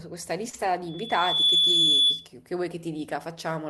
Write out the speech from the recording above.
su questa lista di invitati, che ti- che- che vuoi che ti dica? Facciamolo.